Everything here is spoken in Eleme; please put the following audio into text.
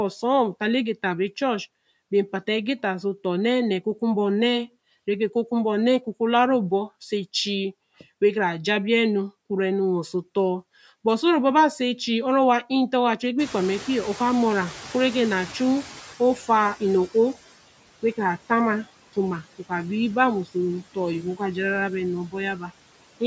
sɔɔ taale geta bechɔch bee mpate gera ao ta onne nɛɛ ku kumba onne kukulariɔ bɔse chii we kara ja bia enu woso tɔɔ but soro baba si echii ɔ̃rɔ wa'ii ntik wo kachue kpii klame ekpiiɔ ɔka mɔ rã oku re ke na chuu ofa nno'o ww kara tãma puma ka wii ba nnwe so tɔɔ yo wo ka jarara enu ɔbɔ yaba nwi